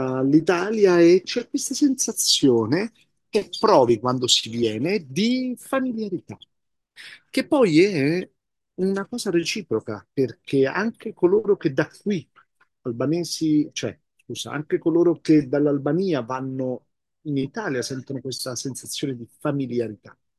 all'Italia e c'è questa sensazione che provi quando si viene di familiarità, che poi è una cosa reciproca, perché anche coloro che da qui, albanesi, cioè, scusa, anche coloro che dall'Albania vanno in Italia sentono questa sensazione di familiarità